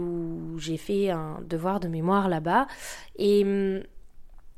où j'ai fait un devoir de mémoire là-bas. Et, mm,